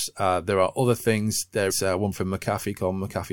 Uh, there are other things. There uh, one from McAfee called McAfee